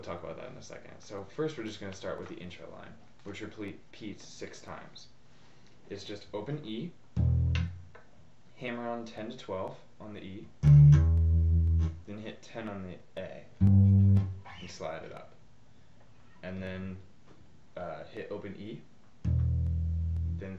talk about that in a second. So first we're just going to start with the intro line, which repeats six times. It's just open E, hammer on 10 to 12 on the E, then hit 10 on the A, and slide it up. And then uh, hit open E, then